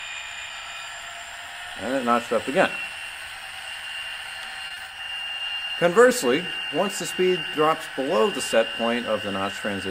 And it notched up again. Conversely, once the speed drops below the set point of the notch transition,